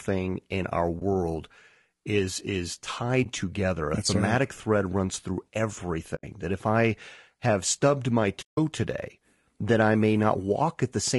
thing in our world is is tied together. A That's thematic right. thread runs through everything. That if I have stubbed my toe today, that I may not walk at the same